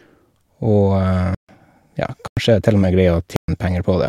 Og, ja, kanskje til og med greie å tjene penger på det.